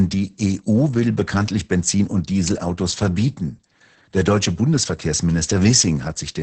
die EU will bekanntlich Benzin- und Dieselautos verbieten. Der deutsche Bundesverkehrsminister Wissing hat sich dem